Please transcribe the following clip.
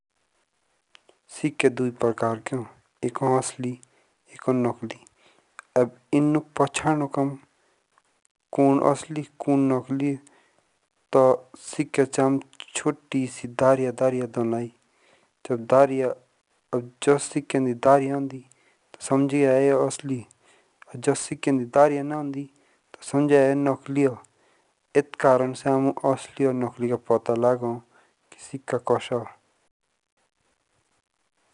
सिक्के दो प्रकार के हो एक हो असली। एक हो नकली अब हम इनको पहचानोक आम। कुन असली कुन नकली सिक्के डे आम छोटी छोटी दरियाँ दो लाई। अब जोस सिक्के दी दरिया होन्धी समझिया यो असली। जोस सिक्के दी दरिया ना होन्धी समझो यो नकली हो ऐट कारण आम असली और नकली का पता लागो सिक्का कोई हो।